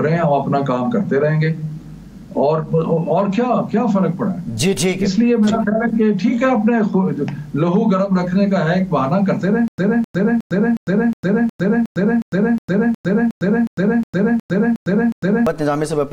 रहे हैं हम अपना काम करते रहेंगे और और क्या क्या फर्क पड़ा है जी ठीक इसलिए मेरा ख्याल है कि ठीक है अपने लहू गर्म रखने का है एक बहाना करते रहे हुकूमत निज़ाम सब